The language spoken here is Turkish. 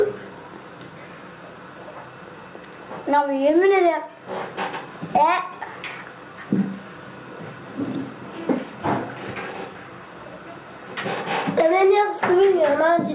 Ya yemin ederim. E Ben ne yapısını bilmiyorum ama